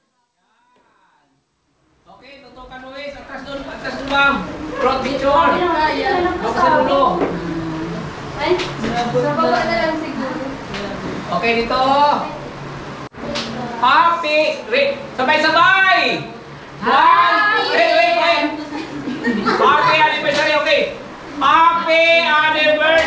Okay, tentukan Luis. Atras dun, atras dun bang. Plot picture. Bakasan dulu. Ay, sa baba Oke lang siguro. Okay, dito. Happy. Sabay-sabay. Happy.